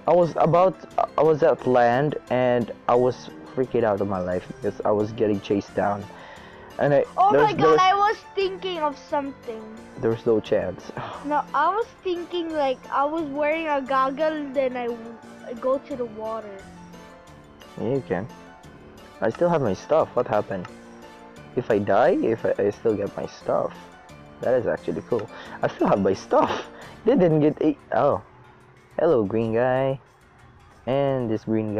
I was about, I was at land and I was freaking out of my life because I was getting chased down. And I. Oh my god! Was, I was thinking of something. There was no chance. no, I was thinking like I was wearing a goggle, then I, I go to the water. Yeah, you can. I still have my stuff. What happened? If I die, if I, I still get my stuff. That is actually cool. I still have my stuff. They didn't get it. Eh, oh, hello, green guy, and this green